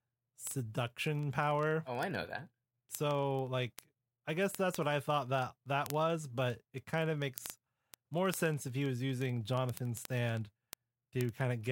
seduction power. Oh, I know that. So, like, I guess that's what I thought that that was, but it kind of makes more sense if he was using Jonathan's Stand to kind of